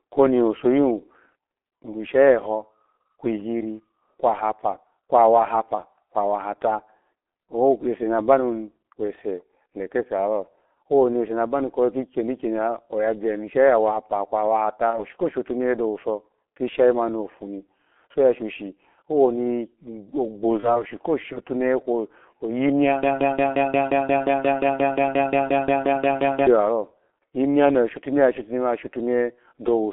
Koni owusu yu gishaa eho, kwi hiri, kwa hapa, kwahapa, kwahata oh ese na ba ni wese leke ke lalo, owoni use nu banu ke ke kye ni mani, oya gyishi awahapa kwahata oshse ko shotunehe dowuso kishayi mani nofon, oya shoshi owoni ogboza, oshu ko shotunehe kwe oyimiya yiyo lalo, imiya no ya shotunehe, shotunehe, ashotunehe dowuso